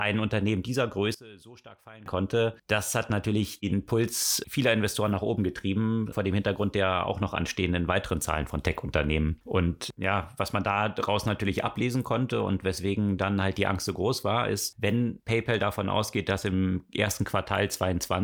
ein Unternehmen dieser Größe so stark fallen konnte, das hat natürlich den Puls vieler Investoren nach oben getrieben, vor dem Hintergrund der auch noch anstehenden weiteren Zahlen von Tech-Unternehmen. Und ja, was man daraus natürlich ablesen konnte und weswegen dann halt die Angst so groß war, ist, wenn PayPal davon ausgeht, dass im ersten Quartal 22